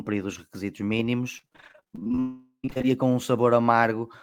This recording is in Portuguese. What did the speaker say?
cumprido os requisitos mínimos, mas ficaria com um sabor amargo